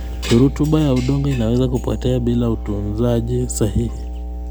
Rutuba ya udongo inaweza kupotea bila utunzaji sahihi.